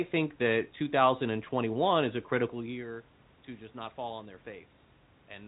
think that 2021 is a critical year to just not fall on their face and